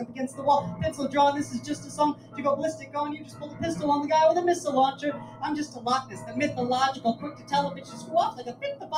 up against the wall. Pencil drawn, this is just a song to go ballistic on. You just pulled a pistol on the guy with a missile launcher. I'm just a Loch Ness, the mythological, quick to tell a bitch to screw off like a fifth of